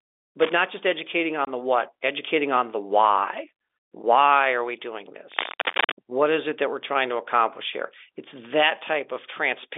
but not just educating on the what, educating on the why. Why are we doing this? What is it that we're trying to accomplish here? It's that type of